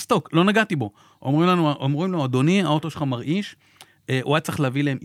סטוק, לא נגעתי בו. אומרים לנו, אומרים לו, אדוני, האוטו שלך מרעיש, אה, הוא היה צריך להביא להם